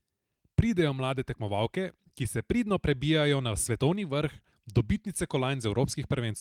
Pridejo mlade tekmovalke, ki se pridno prebijajo na svetovni vrh, dobitnice kolajn z evropskih prvenstev.